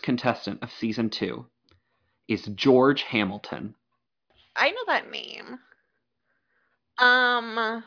contestant of season two is George Hamilton. I know that name. Um,